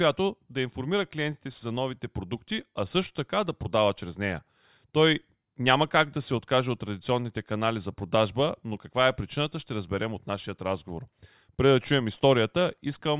която да информира клиентите си за новите продукти, а също така да продава чрез нея. Той няма как да се откаже от традиционните канали за продажба, но каква е причината ще разберем от нашия разговор. Преди да чуем историята, искам